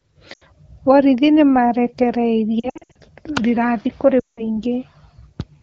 Borithi nĩmarekirie rithathi kũrĩ mũingĩ